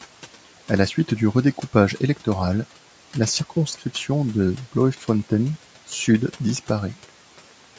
À la suite du redécoupage électoral, la circonscription de Bloemfontein Sud disparait.